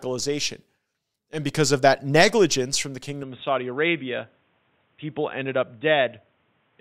radicalization. And because of that negligence from the Kingdom of Saudi Arabia, people ended up dead in